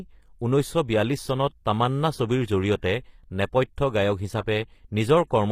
১৯৪২ চনত তামান্না ছবিৰ জৰিয়তে নেপথ্য গায়ক হিচাপে নিজৰ